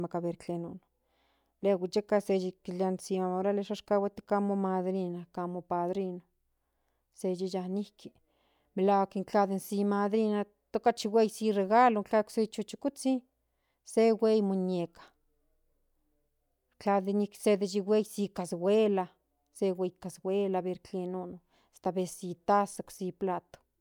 aver tlen nono luego yeka se kilia no maman ahora shia kahuati kan mo madrina kan mo padrino se yiya nijki melahuak in tla ni madrina hasta okachi huei s regalo intla se chukozhizhin se huei muñeca intla se huei nika cashuela se huei cashuela aver tlen nono a¿hasta aveces ni taza ni plato